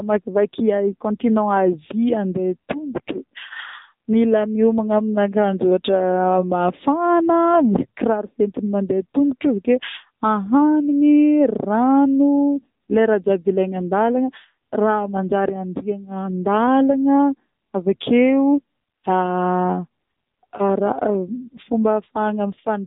hamakivaky continent Asia andeha tongotro mila miomagna amina akanjo ohatra mafana, misy kiraro foentiny mandeha tongotro, avy ake ahanigny, rano, le raha jiaby ilena andalana, raha manjary andriegna andalana, avy akeo fomba afahana mifandre